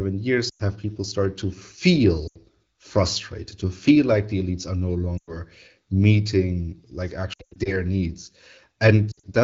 seven years have people started to feel frustrated, to feel like the elites are no longer meeting like actually their needs, and